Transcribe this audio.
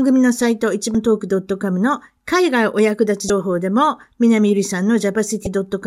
組のサイト一番トーク .com の海外お役立情報でも南ゆりさんの j a p a c i t y c o